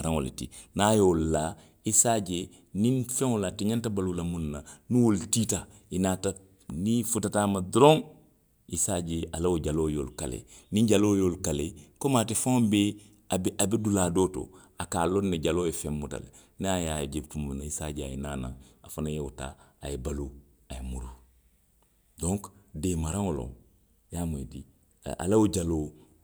le ti. Niŋ a ye wo laa, i se a je, niŋ feŋo loŋ. ate ňanta baluu la muŋ na. niŋ wolu tiita. i naata, niŋ i futata a ma doroŋ. i se a je a la wo jaloo ye wolu kalee. Niŋ jaloo ye wolu kalee. komiŋ ate faŋo be, a be, a be dulaa doo to, a ka a loŋ ne jaloo ye feŋ muta le. Niŋ a ye a je tumoo miŋ na, a ye naa, i se a je fanaŋ ye taa, a ye baluu, a ye muruu. Donku, deemaraŋo loŋ, i ye a moyi dii. A la wo jaloo,